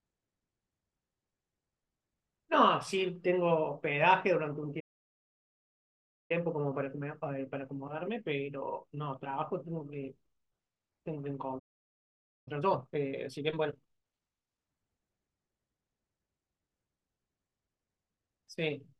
no, sí tengo hospedaje durante un tiempo como para, acom- para acomodarme, pero no, trabajo tengo que tengo que encontrar yo. Eh, si bien, bueno, sí,